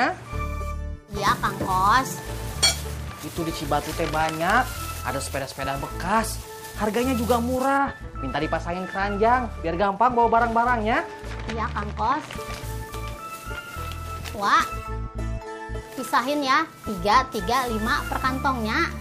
Iya, Kang Kos. Itu di Cibatu teh banyak. Ada sepeda-sepeda bekas. Harganya juga murah. Minta dipasangin keranjang, biar gampang bawa barang-barangnya. Iya, Kang Kos. Wak, pisahin ya. tiga tiga lima per kantongnya.